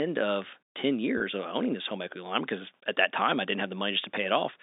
end of 10 years of owning this home equity line, because at that time I didn't have the money just to pay it off